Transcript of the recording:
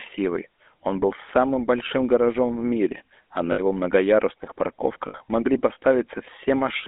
красивый. Он был самым большим гаражом в мире, а на его многоярусных парковках могли поставиться все машинки,